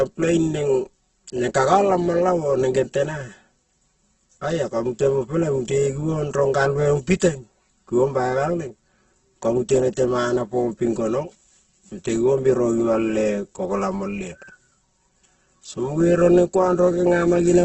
peleng ing neng ka ga-lamang la-mo neng gentena-a oia ko mute mo peleng mute givong rong galveong piteng givong bailgalneng, ko mute rete mana po-ong ping gonong mute givong biaro-ong ima-el-e kagola mole-a muge rong neng kuang rong gengama geriong